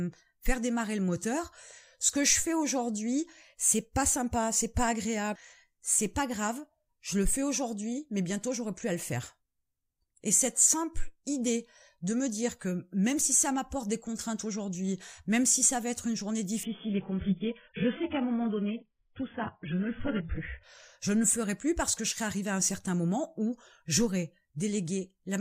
faire démarrer le moteur, ce que je fais aujourd'hui, c'est pas sympa, c'est pas agréable, c'est pas grave, je le fais aujourd'hui, mais bientôt j'aurai plus à le faire. Et cette simple idée de me dire que même si ça m'apporte des contraintes aujourd'hui, même si ça va être une journée difficile et compliquée, je sais qu'à un moment donné, tout ça, je ne le ferai plus. Je ne le ferai plus parce que je serai arrivé à un certain moment où j'aurai délégué la